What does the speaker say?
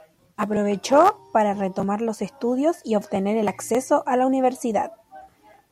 Aprovechó para retomar los estudios y obtener el acceso a la universidad.